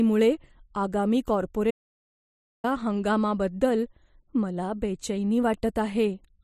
आगामी कॉर्पोरेट हंगामाबद्दल मला बेचैनी वाटत आहे.